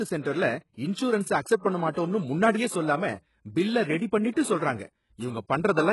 சென்டர்ல insurance accept பண்ண மாட்டோம்னு முன்னாடியே சொல்லாம பில்ல ரெடி பண்ணிட்டு சொல்றாங்க, இவங்க பண்றதெல்லாம்